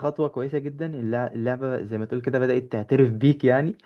خطوه كويسه جدا اللع- اللعبه زي ما تقول كده بدات تعترف بيك يعني